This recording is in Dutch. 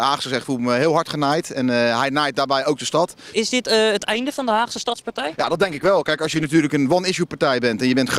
Haagse zegt voel ik me heel hard genaaid. En eh, hij naait daarbij ook de stad. Is dit eh, het einde van de Haagse Stadspartij? Ja, dat denk ik wel. Kijk, als je natuurlijk een one-issue partij bent en je bent